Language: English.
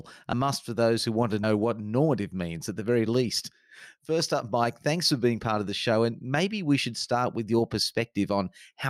a must for those who want to know what normative means at the very least. First up, Mike, thanks for being part of the show. And maybe we should start with your perspective on how